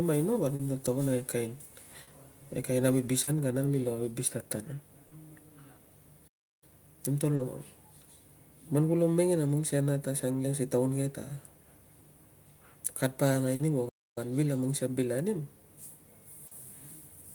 aino parik nemta togon a ke kain, ke kain avibisan kana milo avibis ta tana. Nemto longong. Man kulo mengen a mang sikei a nat asange si taun ke ta, kan pakangai nim o kan vil a mang sikei a bil anim,